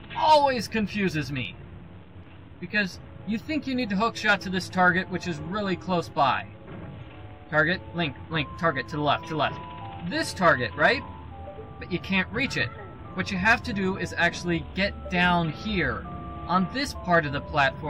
always confuses me. Because you think you need to hook shot to this target, which is really close by. Target, link, link, target, to the left, to the left. This target, right? But you can't reach it. What you have to do is actually get down here, on this part of the platform,